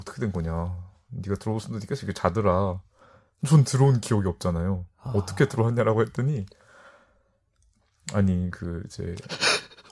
어떻게 된 거냐 네가 들어오셨는데 계속 이렇게 자더라 전 들어온 기억이 없잖아요 아. 어떻게 들어왔냐라고 했더니 아니 그 이제